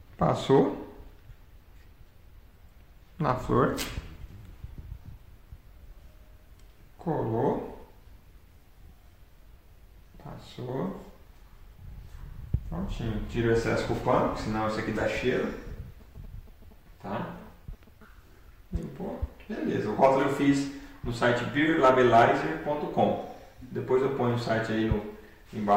passou na flor, colou, passou. Prontinho. Tira o excesso com o pano, senão isso aqui dá cheiro. Tá? Limpou. Beleza. O rótulo eu fiz no site beerlabelizer.com. Depois eu ponho o site aí no, embaixo